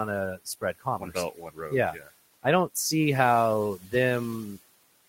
to spread commerce. One belt, one road. Yeah. yeah. I don't see how them